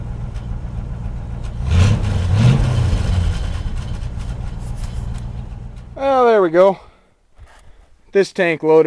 Oh, there we go this tank loaded